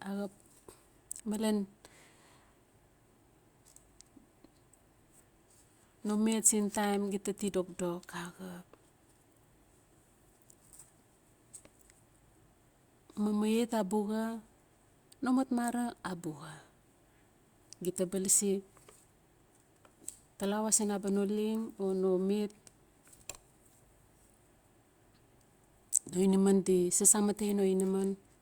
axap malen no met sin no taim gita ti dokdok axap mamaxet a buxa no mat mara a buxa gita ba lasi talawa sin abala no lengo o ino met o inaman di sas amante no inaman